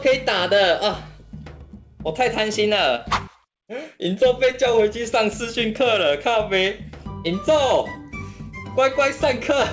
可以打的啊，我太贪心了。尹宙被叫回去上私训课了，看到没？尹宙，乖乖上课，